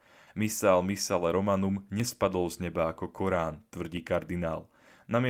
Mysál Misale Romanum nespadol z neba ako Korán, tvrdí kardinál. Namiesto